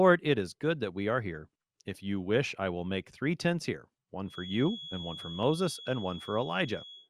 Lord, it is good that we are here. If you wish, I will make three tents here one for you, and one for Moses, and one for Elijah.